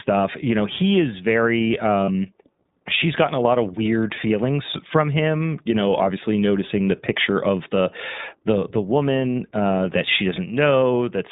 stuff you know he is very um, she's gotten a lot of weird feelings from him you know obviously noticing the picture of the the the woman uh, that she doesn't know that's